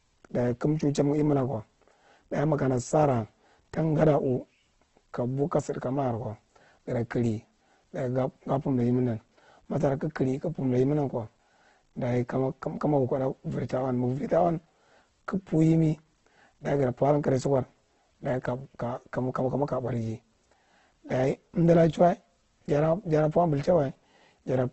daye kandi chan changh imennilako daye makama sara tamgadi a u kabow kasid kamakir ko gaa kwi ga punda yemi dan, kama gha kodda vidita ailn kaga pur yemi daye gata pur alan kara sukar daye kam k- kam ma kaja bowdige daye umbud ka chawa fada pur unbi chin wa, jata